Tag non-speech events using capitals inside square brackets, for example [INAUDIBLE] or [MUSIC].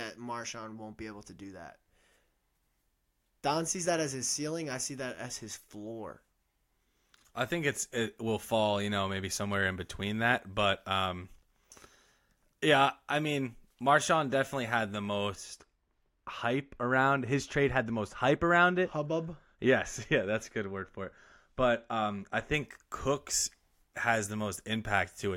that Marshawn won't be able to do that. Don sees that as his ceiling. I see that as his floor. I think it's it will fall, you know, maybe somewhere in between that. But um, yeah, I mean, Marshawn definitely had the most hype around his trade. Had the most hype around it. Hubbub. Yes, [LAUGHS] yeah, that's a good word for it. But um, I think Cooks has the most impact to a